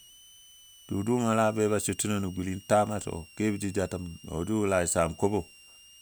jʊ dʊʊmɔ la ba su təgo nən guli tama sɔ, kebɔ jə jatəm o jʊ laa jə sam kobo.